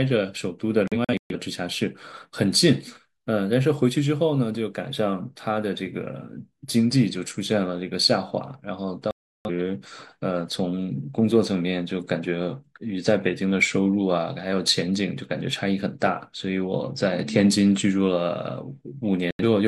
着首都的另外一个直辖市，很近。嗯，但是回去之后呢，就赶上他的这个经济就出现了这个下滑，然后当时，呃，从工作层面就感觉与在北京的收入啊，还有前景就感觉差异很大，所以我在天津居住了五年后又